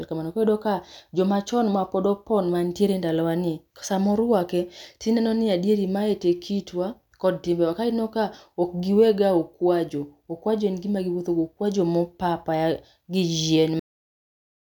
kamano. Koro iyudo ka jomachon mapod opon mantiere e ndalo wa ni, samoruake, tineno ni adieri mae te e kitwa kod timbewa ka ineno ka ok giwe ga okwajo, okwajo en gima giwuotho go, okwajo mopa apaya gi yien